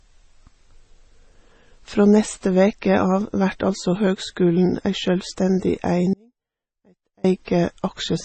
Frå neste veke av vert altså høgskulen ei sjølvstendig eining, eige